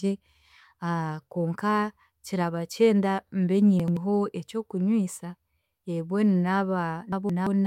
konka kiraba kinda mbe nyineho ekyokunywisa mbwenu naaba naabona